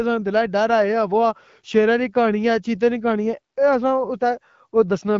ساں دلاں اچ ڈر آ اے آ وہ آ، شیراں نی کہانی آ چیتے نی کہانی اے، اے اساں اُتھے او دسنا